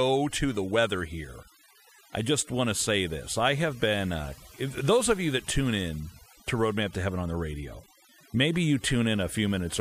go to the weather here, I just want to say this. I have been, uh, if, those of you that tune in to Roadmap to Heaven on the radio, maybe you tune in a few minutes